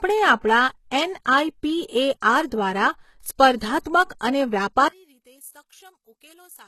આપણે આપણા એનઆઈપીએઆર દ્વારા સ્પર્ધાત્મક અને વ્યાપારી રીતે સક્ષમ ઉકેલો